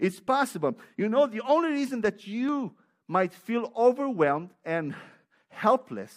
It's possible. You know, the only reason that you might feel overwhelmed and helpless,